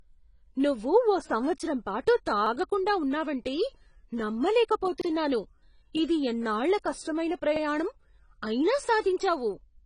నువ్వు ఓ సంవత్సరం పాటు తాగకుండా ఉన్నావంటే నమ్మలేకపోతున్నాను! ఇది ఎన్నాళ్ళ కష్టమైన ప్రయాణం, అయినా సాధించావు!